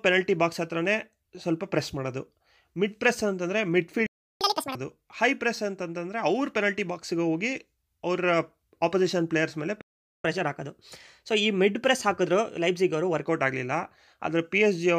penalty box ಹತ್ರನೇ ಸ್ವಲ್ಪ press ಮಾಡೋದು ಮಿಡ್ ಪ್ರೆಸ್ ಅಂತಂದರೆ ಮಿಡ್ ಫೀಲ್ಡಲ್ಲಿ ಪ್ರೆಸ್ ಮಾಡೋದು ಹೈ ಪ್ರೆಸ್ ಅಂತಂತಂದರೆ ಅವ್ರ ಪೆನಲ್ಟಿ ಬಾಕ್ಸ್ಗೆ ಹೋಗಿ ಅವ್ರ ಆಪೋಸಿಷನ್ ಪ್ಲೇಯರ್ಸ್ ಮೇಲೆ ಪ್ರೆಷರ್ ಹಾಕೋದು ಸೊ ಈ ಮಿಡ್ ಪ್ರೆಸ್ ಹಾಕಿದ್ರು ಲೈಫ್ಸಿಗೆ ಅವರು ವರ್ಕೌಟ್ ಆಗಲಿಲ್ಲ ಆದರೆ ಪಿ ಎಚ್ ಜಿ